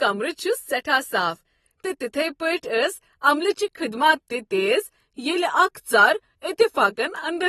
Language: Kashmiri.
کمرٕ چھُ سیٹھاہ صاف، تہٕ تتھے پٲٹھۍ ٲس عملہٕ چہٕ خدمات تہِ تیز ییٚلہِ اکھ ژر اتفاقن انٛدر